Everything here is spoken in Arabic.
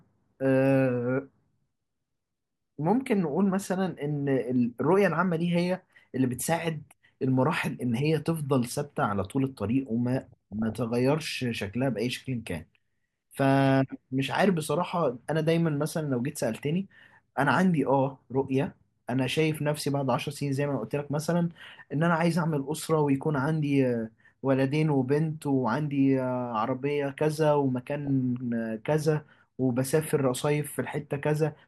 آه، ممكن نقول مثلا ان الرؤية العامة دي هي اللي بتساعد المراحل ان هي تفضل ثابتة على طول الطريق وما ما تغيرش شكلها بأي شكل كان فمش عارف بصراحة انا دايما مثلا لو جيت سألتني انا عندي اه رؤية انا شايف نفسي بعد عشر سنين زي ما قلت لك مثلا ان انا عايز اعمل أسرة ويكون عندي آه، ولدين وبنت وعندي آه، عربية كذا ومكان آه، كذا وبسافر أصيف في الحتة كذا